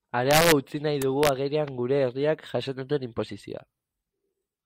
Areago utzi nahi dugu agerian geure herriak jasaten duen inposizioa.